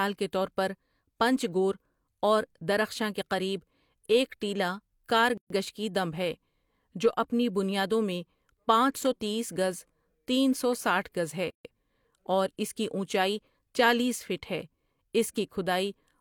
کے طور پر پنج گور اور درخشاں کے قریب ایک ٹیلہ کار گشکی دمب ہے جو اپنی بنیادوں میں پانچ سو تیس گز تین سو سٹھ گز ہے اور اس کی اونچائی چالیس فٹ ہے اس کی کھدائی